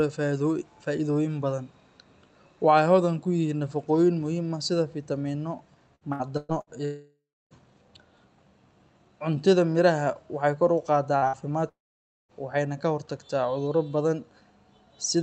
leh faa’iidooyin badan. Waxay hodan ku yihiin nafaqooyin muhiim ah sida fiitamiinno, macdano, iyo Cuntida miraha waxay kor u qaadaa caafimaadka waxayna ka hortagtaa cudurro badan sida